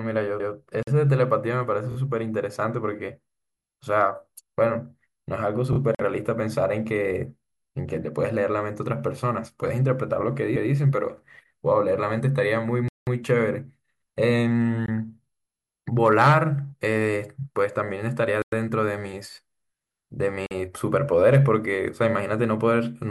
mira, yo, ese de telepatía me parece súper interesante porque, o sea, bueno, no es algo súper realista pensar en que, en que te puedes leer la mente a otras personas. Puedes interpretar lo que dicen, pero, wow, leer la mente estaría muy, muy chévere. Em, volar, eh, pues también estaría dentro de mis de mis superpoderes, porque, o sea, imagínate no poder, no